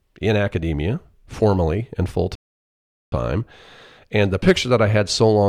in academia formally and full time. And the picture that I had so long